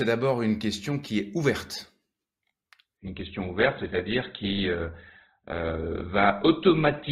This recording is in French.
d'abord une question qui est ouverte. Une question ouverte, c'est-à-dire qui va automatiquement